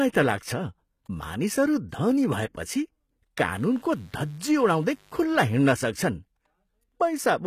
त लाग्छ, मानिसहरू धनी भएपछि कानुनको धजिया उडाउँदै खुल्ला हिँड्न सक्छन्। पैसा